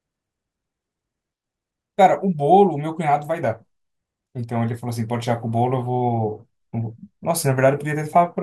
Cara, o bolo, o meu cunhado vai dar. Então ele falou assim: pode tirar com o bolo, eu vou. eu vou- Nossa, na verdade eu podia até falar pra